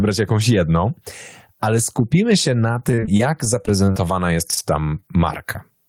wybrać jakąś jedną, ale skupimy się na tym, jak zaprezentowana jest tam marka.